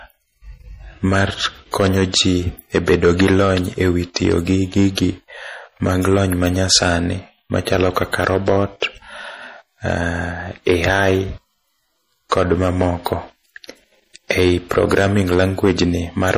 mar konyoji e bedo gi lony ewi tiyo gi gigi mag lony manyasani machalo kaka robot, AI kod mamoko ei programming language ni mar